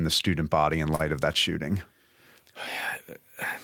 the student body in light of that shooting?